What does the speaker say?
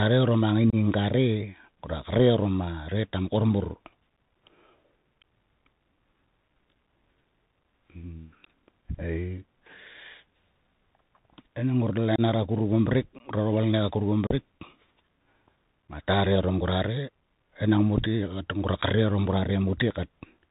re orom a ngaining ka re e. Ngruak re orom a re ta mkor mor. Ei enang ngor lenar akuruk oguo mrek. Ngroraro valngnek akuruk oguo mrek ngata re orom nguare. Enang mote kat ngruak re orom ngua re mote kat.